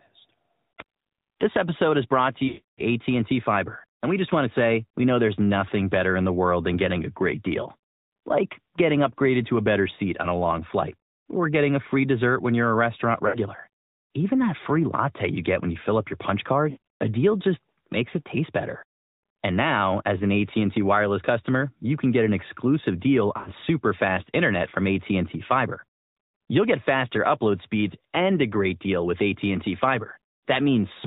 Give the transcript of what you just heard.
This episode is brought to AT&T Fiber, and we just want to say we know there's nothing better in the world than getting a great deal. Like getting upgraded to a better seat on a long flight, or getting a free dessert when you're a restaurant regular. Even that free latte you get when you fill up your punch card, a deal just makes it taste better. And now, as an AT&T wireless customer, you can get an exclusive deal super fast internet from AT&T Fiber. You'll get faster upload speeds and a great deal with AT&T Fiber. That means